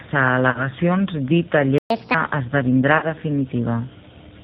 al·legacions dita llesta esdevindrà definitiva.